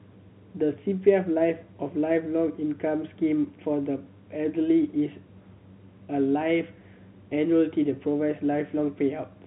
the C P F Life of Lifelong Income Scheme for the Elderly is a life annuity that provides lifelong payouts